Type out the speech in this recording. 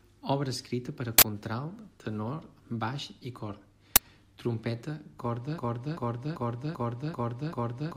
Obra escrita per a contralt, tenor, baix i cor; trompeta, corda